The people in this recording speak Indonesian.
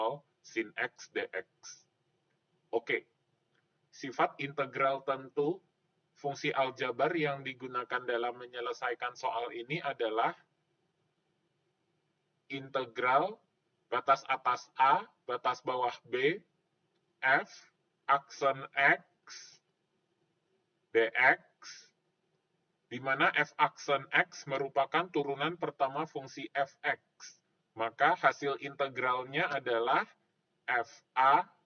0, sin x dx. Oke, sifat integral tentu fungsi aljabar yang digunakan dalam menyelesaikan soal ini adalah integral batas atas A, batas bawah B, F, aksen X, dx, di mana f aksen x merupakan turunan pertama fungsi fx. Maka hasil integralnya adalah fa